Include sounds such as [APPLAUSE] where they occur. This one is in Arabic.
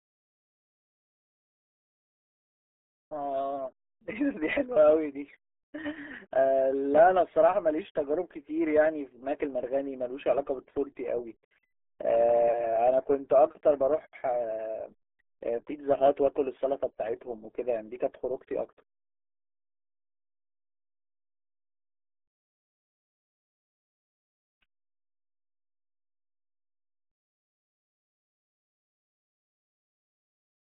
اه [LAUGHS] دي دي حلوة قوي دي آه لا انا بصراحة ماليش تجارب كتير يعني في ماكل مرغني ملوش علاقة بطفولتي قوي آه انا كنت اكتر بروح آه آه، بيتزا هات واكل السلطة بتاعتهم وكده يعني دي كانت خروجتي اكتر